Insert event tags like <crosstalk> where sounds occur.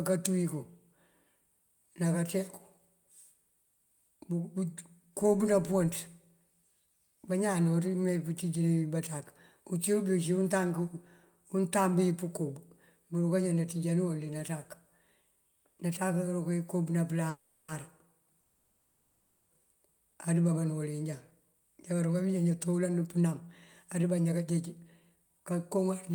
Kaţú wí inko ná kaceku bunkobëna púunţ. Bañaan jooţ mee pënţíj dí banţak. Uncínk uncí untaki untambi wí pënkob burun njá ndanţíjarul dí nanţak. Nanţak karuke kob cí pëlari andëba nëwëli njá. Njá karubí njá jantúulandum pënam andëbá njá kajeej <hesitation>